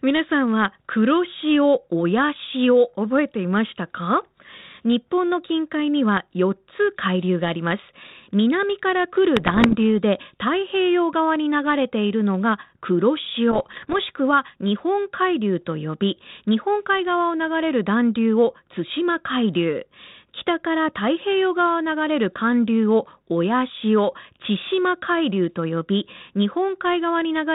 皆さんは黒潮親潮覚えていましたか日本の近海には4つ海流があります南から来る暖流で太平洋側に流れているのが黒潮もしくは日本海流と呼び日本海側を流れる暖流を対馬海流北から太平洋側を流れる寒流を親潮千島海流と呼び日本海側に流